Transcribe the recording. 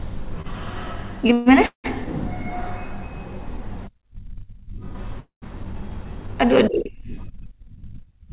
gimana aduh aduh